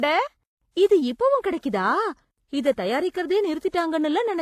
இது இப்பவும் கிடைக்குதா? இதத் தயாரிக்கறதையே நிறுத்திட்டாங்கன்னு இல்ல